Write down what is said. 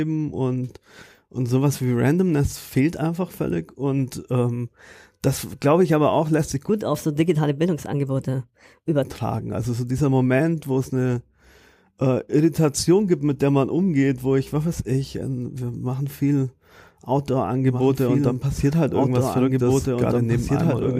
und und sowas wie Randomness fehlt einfach völlig und ähm, das glaube ich aber auch lässt sich gut auf so digitale Bildungsangebote übertragen. Also so dieser Moment, wo es eine äh, Irritation gibt, mit der man umgeht, wo ich, was weiß ich, äh, wir machen viel Outdoor-Angebote und dann passiert halt irgendwas Verrücktes, gerade neben einem oder